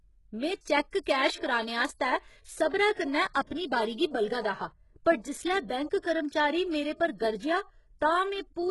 में cheque cash कराने आस्तै सबरै कन्नै अपनी बारी गी बलगा दा हा पर जिसलै बैंक कर्मचारी मेरे पर गरजेआ तां में पूरी